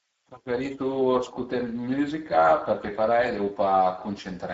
Preferisu scuté d'müzica perché parei devu pa cuncentreme